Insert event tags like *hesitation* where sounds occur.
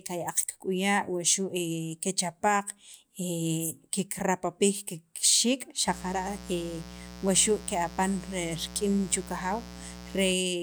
kaya'aq kik'uya wa xu' kechapaq, *hesitation* kikrapapij kixiik' xaqara' *hesitation* wa xu' ke'apan chu kajaw re